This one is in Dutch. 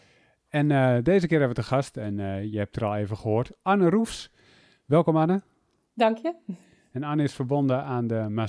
En eh, deze keer hebben we te gast, en eh, je hebt er al even gehoord, Anne Roefs. Welkom Anne. Dank je. En Anne is verbonden aan de